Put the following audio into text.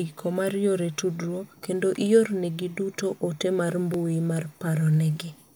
andiko mar yore tudruok kendo iorne gi duto ote mar mbui mar paro ne gi